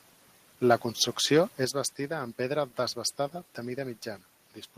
La construcció és bastida amb pedra desbastada de mida mitjana,